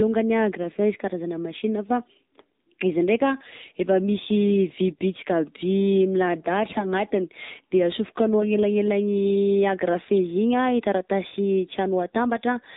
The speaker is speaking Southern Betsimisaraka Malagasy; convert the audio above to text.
alongany anh agrafeuse karazana machine fa izy ndraika efa misy vy bitsika bi milahadahatra agnatiny, de asofokanao agnelagnelan'ny agrafeuse igny anh i taratasy tianao atambatra